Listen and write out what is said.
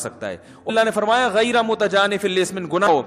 सकता है अल्लाह ने फरमाया गैर मुतजान फिल्लिसमिन गुना हो